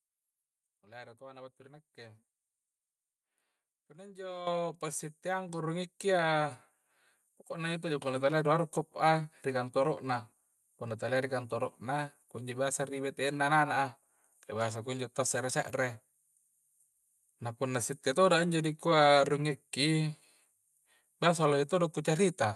nu lere toana battu ri nakke punna iya injo passiteangku rung ikki ya pokona itu talea di warkop'a ri kantoro'na punna talea ri kantoro'na kunjo biasa ri btn na nak-anak a kah biasa kunjo to'si se're-se're na punna sitte todo a injo dikua rungi ikki, biasa lohe todo kucarita,